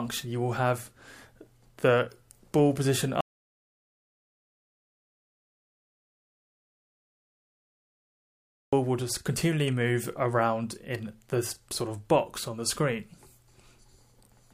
function. You will have the ball position ball will just continually move around in this sort of box on the screen